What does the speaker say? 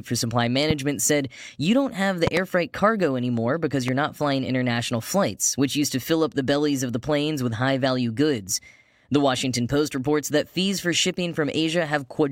for Supply Management, said, You don't have the air freight cargo anymore because you're not flying international flights, which used to fill up the bellies of the planes with high value goods. The Washington Post reports that fees for shipping from Asia have